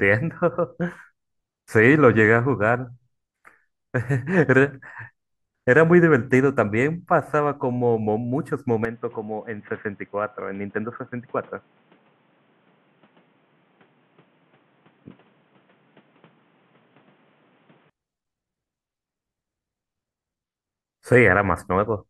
entiendo. Sí, lo llegué a jugar. Re- Era muy divertido también, pasaba como mo- muchos momentos como en sesenta y cuatro en Nintendo sesenta y cuatro Sí, era más nuevo.